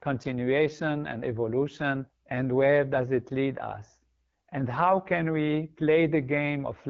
continuation and evolution and where does it lead us? And how can we play the game of